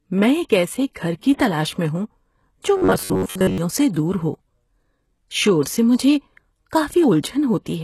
"میں ایک ایسے گھر کی تلاش میں ہوں جو مصروف گلیوں سے دور ہو – شور سے مجھے کافی الجھن ہوتی ہے۔"